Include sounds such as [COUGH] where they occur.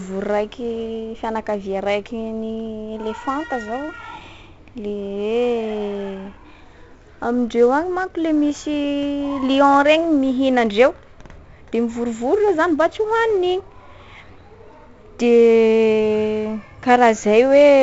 raiky fianakavià raiky ny elefanta zao, [NOISE] le hoe amindreo agny manko le misy lion regny mihinandreo, de mivorivory reo zany mba tsy hohanin’iny. De [HESITATION] karaha zay hoe